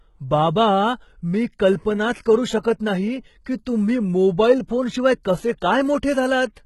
बाबा, मी कल्पनाच करू शकत नाही की तुम्ही मोबाईल फोनशिवाय कसे काय मोठे झालात?